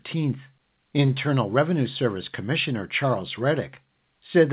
13th, Internal Revenue Service Commissioner Charles Rettig said